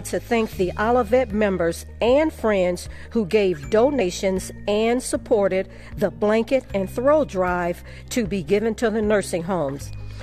to thank the Olivet members and friends who gave donations and supported the blanket and throw drive to be given to the nursing homes.